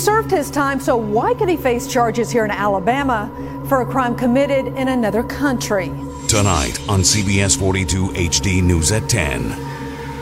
served his time, so why could he face charges here in Alabama for a crime committed in another country? Tonight on CBS 42 HD News at 10.